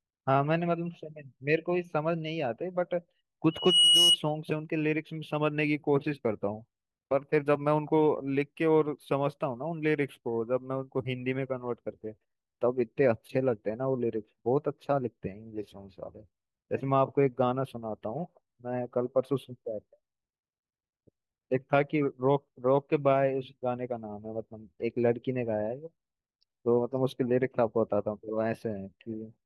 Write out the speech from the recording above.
हाँ मैंने मतलब सुने मेरे को भी समझ नहीं आते बट कुछ कुछ जो सॉन्ग्स हैं उनके लिरिक्स में समझने की कोशिश करता हूँ पर फिर जब मैं उनको लिख के और समझता हूँ ना उन लिरिक्स को जब मैं उनको हिंदी में कन्वर्ट करके तब इतने अच्छे लगते हैं ना वो लिरिक्स बहुत अच्छा लिखते हैं इंग्लिश सॉन्ग्स वाले जैसे मैं आपको एक गाना सुनाता हूँ मैं कल परसों सुनता एक था कि रोक रोक के बाय उस गाने का नाम है मतलब एक लड़की ने गाया है ये। तो मतलब उसके लिरिक्स आपको बताता हूँ तो वो ऐसे है कि